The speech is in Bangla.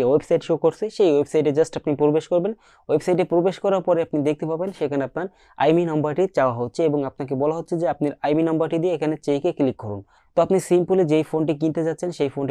ওয়েবসাইট শো করছে সেই ওয়েবসাইটে জাস্ট আপনি প্রবেশ করবেন ওয়েবসাইটে প্রবেশ করার পরে আপনি দেখতে পাবেন সেখানে আপনার আইমি নাম্বারটি চাওয়া হচ্ছে এবং আপনাকে বলা হচ্ছে যে আপনার আইমি নাম্বারটি দিয়ে এখানে চেকে ক্লিক করুন তো আপনি সিম্পলি যেই ফোনটি কিনতে যাচ্ছেন সেই ফোনটি